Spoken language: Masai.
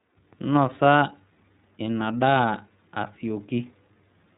nosa inadaaa asioki